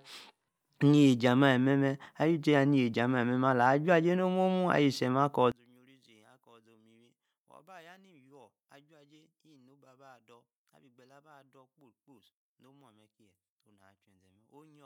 Yeji-mee-alon ajujay oyor, abi gbele aba-actor kposí kposi, nomu sti chei na, achese mee, a a-awn